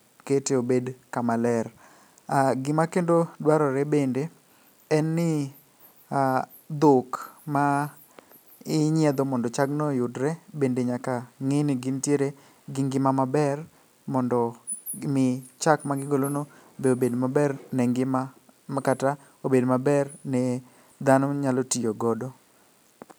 kete obed kama ler. Gimakendo dwarore bende en ni dhok ma inyiedho mondo chagno oyudre bende nyaka ng'i ni gintiere gi ngima maber mondo mi chak magigolono be obed maber ne ngima makata obed maber ne dhano nyalo tiyogodo.